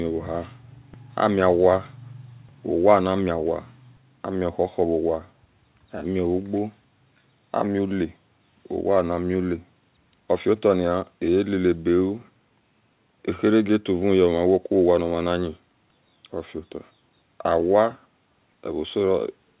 rowa awia owa ani mi awia ami kukurowa a miuguo amilae owa-animi-lae ofotani alaebeu ohira gie-twuvyama uwa-wa niriniyi ofotao awai eeosonio